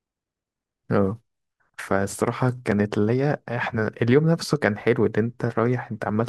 اه فالصراحة كانت ليا احنا اليوم نفسه كان حلو اللي انت رايح انت عمال